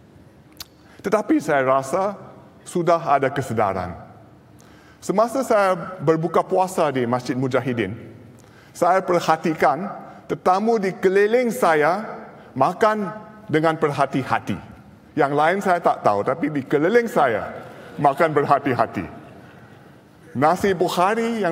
Tetapi saya rasa sudah ada kesedaran. Semasa saya berbuka puasa di Masjid Mujahidin, saya perhatikan tetamu di keliling saya makan dengan perhati-hati. Yang lain saya tak tahu tapi di keliling saya makan berhati-hati. Nasi Bukhari yang